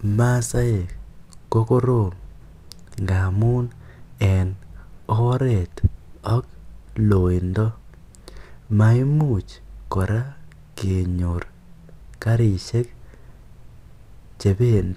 masaek ko korom ngamuun en oret ak loindaa maimuuch kora kenyoor karisheek che bendii